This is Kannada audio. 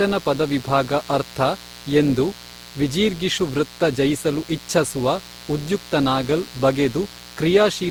ಪದವಿಭಾಗ ಅರ್ಥ ಎಂದು ವಿಜಿರ್ಗೀಷುವೃತ್ತ ಜಯಿಸಲು ಇಚ್ಛಸುವ ಉದ್ಯುಕ್ತನಾಗಲ್ ಬಗೆದು